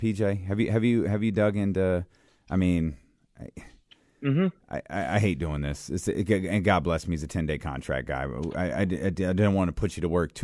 PJ? Have you have you have you dug into? I mean, I, mm-hmm. I, I, I, hate doing this. It's, it, and God bless me, he's a ten day contract guy. I, I, I, didn't want to put you to work too